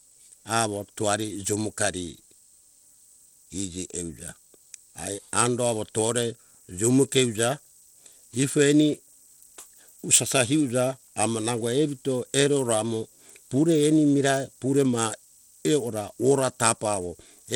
awo toari jumukari iji euja ae ando wotore jumu keuja ifo eni usasa euja amo nango evito iruramo pure eni mira pure ma eu ora tapa wo